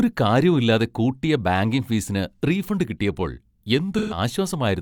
ഒരു കാര്യവും ഇല്ലാതെ കൂട്ടിയ ബാങ്കിങ് ഫീസിന് റീഫണ്ട് കിട്ടിയപ്പോൾ എന്തൊരു ആശ്വാസമായിരുന്നെന്നോ!